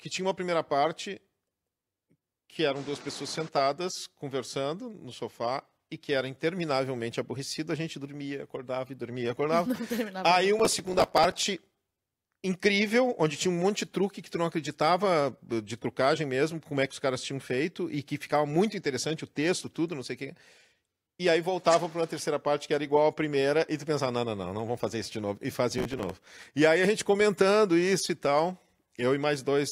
que tinha uma primeira parte, que eram duas pessoas sentadas, conversando no sofá, e que era interminavelmente aborrecido, a gente dormia, acordava e dormia, acordava. Aí uma segunda parte incrível, onde tinha um monte de truque que tu não acreditava, de trucagem mesmo, como é que os caras tinham feito, e que ficava muito interessante o texto, tudo, não sei o quê. E aí voltavam para uma terceira parte que era igual à primeira, e tu pensava, não, não, não, não vamos fazer isso de novo. E faziam de novo. E aí a gente comentando isso e tal, eu e mais dois